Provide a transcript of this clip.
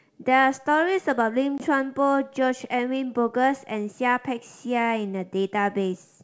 there are stories about Lim Chuan Poh George Edwin Bogaars and Seah Peck Seah in the database